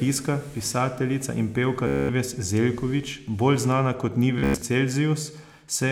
tiska, pisateljica in pevka Nives Zeljković, bolj znana kot Nives Celzijus, se